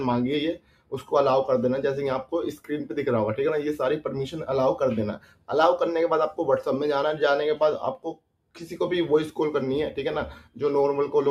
मांगी है ये उसको अलाउ कर देना जैसे कि आपको स्क्रीन पर दिख रहा होगा ठीक है ना ये सारी परमिशन अलाउ कर देना अलाउ करने के बाद आपको व्हाट्सअप में जाना जाने के बाद आपको किसी को भी वॉइस कॉल करनी है ठीक है ना जो नॉर्मल कॉल